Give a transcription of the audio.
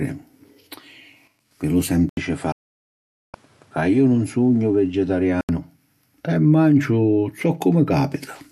pi lu sèmplici ca iu nun sugnu vegetarianu e manciu zoccu mi capita.